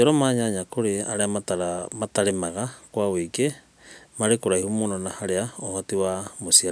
ma nyanya kũrĩ arĩa matarĩmaga kwa wũĩngĩ marĩ kũraĩhũ mũno na harĩa ũhotĩ wa mũcĩarĩre